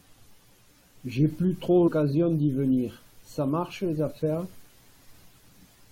j’ai plus trop l’occasion d’y venir. Ça marche, les affaires ?